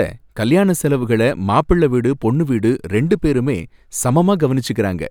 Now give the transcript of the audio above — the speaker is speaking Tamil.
கல்யாண செலவுகள மாப்பிள்ள வீடு, பொண்ணு வீடு ரெண்டு பேருமே சமமா கவனிச்சுக்கிறாங்க,